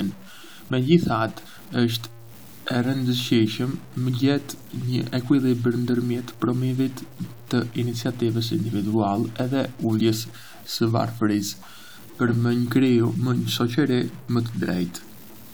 Megjithatë, është e rëndësishme me gjetë një ekuilibër ndërmjet promovimit të iniciativës individuale edhe uljes së varfërisë, për me kriju një shoçëri më të drejtë.